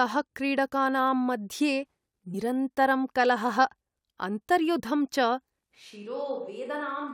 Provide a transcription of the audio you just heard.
सहक्रीडकानां मध्ये निरन्तरं कलहः, अन्तर्युद्धं च शिरोवेदनां